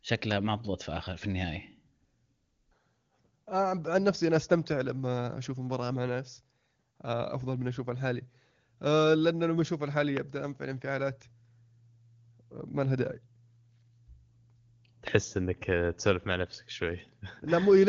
شكلها ما ضبط في اخر في النهائي آه، عن نفسي انا استمتع لما اشوف مباراه مع ناس افضل من اشوفها لحالي لان لما اشوفها لحالي ابدا انفعل انفعالات ما لها داعي تحس انك آه، تسولف مع نفسك شوي لا مو ليت